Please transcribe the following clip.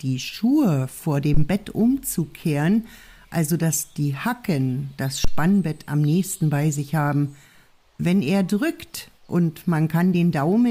die Schuhe vor dem Bett umzukehren, also dass die Hacken das Spannbett am nächsten bei sich haben. Wenn er drückt und man kann den Daumen